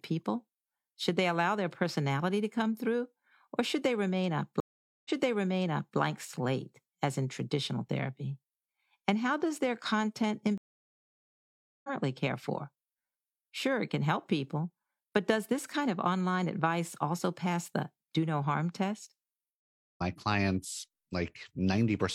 people should they allow their personality to come through or should they remain a blank slate as in traditional therapy and how does their content impact currently care for? Sure, it can help people, but does this kind of online advice also pass the do no harm test? My clients like 90%